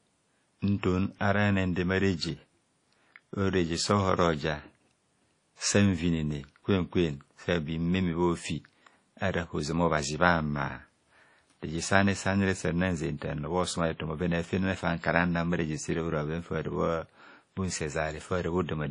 san ton ara henendemen a'reje ora reje sa ohoroja san vine ne kwen kwen sa bhinmeme bha hofi ara hozam obhazi bha hama reje sani sani sanna nzentanor bhosumareton bhoven a'fenana fan kara nnan bharejezere ora bhoven fara bhunse ezare fara bhodam